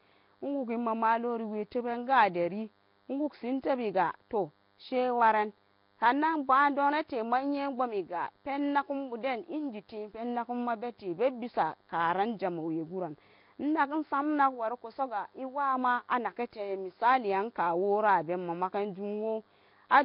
iwugu ima maloriwe teben kaderi iwugsin ntubiga toh she pwaren sannan badonetema nye gbomiga pen nagum buden ingitepen nagumma bete bebisa karan jamowe gura, inag isan inag warko soga iwama anagate misali anka wora aben ma makemwo